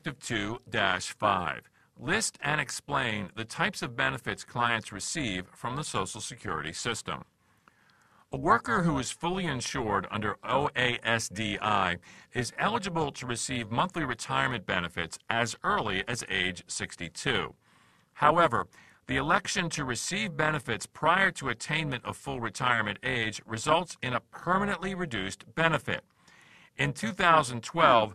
2 5 List and explain the types of benefits clients receive from the Social Security system. A worker who is fully insured under OASDI is eligible to receive monthly retirement benefits as early as age 62. However, the election to receive benefits prior to attainment of full retirement age results in a permanently reduced benefit. In 2012,